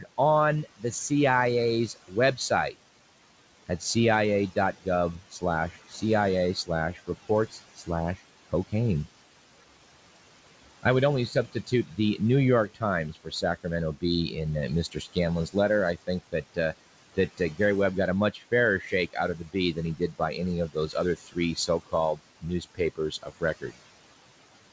on the CIA's website at cia.gov slash CIA slash reports slash cocaine. I would only substitute the New York Times for Sacramento Bee in uh, Mr. Scanlon's letter. I think that uh, that uh, Gary Webb got a much fairer shake out of the Bee than he did by any of those other three so-called newspapers of record.